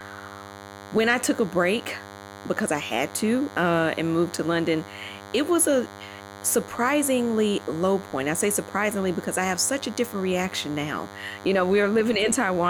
when I took a break because I had to uh, and moved to London, it was a surprisingly low point. I say surprisingly because I have such a different reaction now. You know, we are living in Taiwan